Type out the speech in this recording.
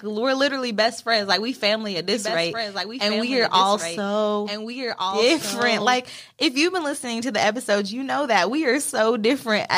we're literally best friends. Like we family at this rate, and we are all so different. Like if you've been listening to the episodes, you know that we are so different